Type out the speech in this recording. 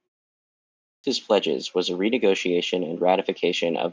his pledges was a re-negotiation and ratification of